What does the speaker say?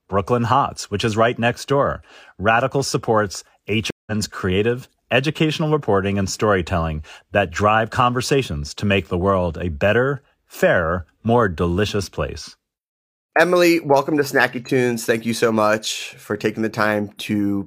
Brooklyn Hots, which is right next door. Radical supports HRN's creative educational reporting, and storytelling that drive conversations to make the world a better, fairer, more delicious place. Emily, welcome to Snacky Tunes. Thank you so much for taking the time to